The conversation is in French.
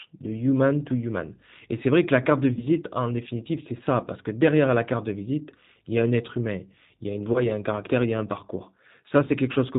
de human to human. Et c'est vrai que la carte de visite, en définitive, c'est ça, parce que derrière la carte de visite, il y a un être humain, il y a une voix, a un caractère, il y a un parcours. Ça, c'est quelque chose que